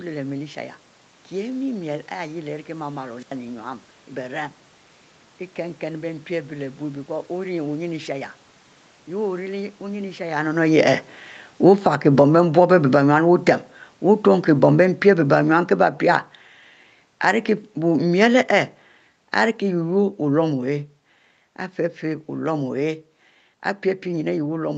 leh mie lyieh isieh kie mie mieh ari me leh ari kie miel leu-mieleu olenu leh beran ekinn-kinn lelu mpi ibie leh biuo wu ori nyin leh ishieh ihieh wu ori wu nyin ishieh wu ofie kie bonbiub ari bie nyin leh wubiutem wu otue kie bon bie mpi ari bie nyin kie pie ari miel ihieh ari kie wu-wuie-wuluon oyeh ari ife-ife wuwue oyeh ari pie0pie nyin ayeh wuwlom